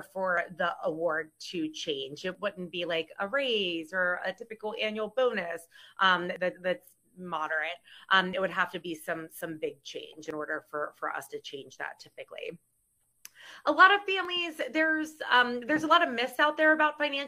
for the award to change. It wouldn't be like a raise or a typical annual bonus um, that, that's moderate. Um, it would have to be some some big change in order for for us to change that typically a lot of families there's um, there's a lot of myths out there about financial